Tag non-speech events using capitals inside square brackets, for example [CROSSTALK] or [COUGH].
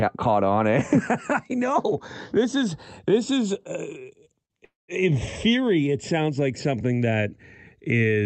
caught on, it. Eh? [LAUGHS] [LAUGHS] I know. This is this is. Uh, in theory, it sounds like something that is